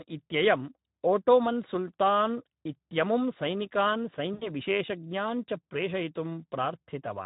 इत्ययम् ओटोमन्सुल्तान् इत्यमुं सैनिकान् सैन्यविशेषज्ञान् च प्रेषयितुं प्रार्थितवान्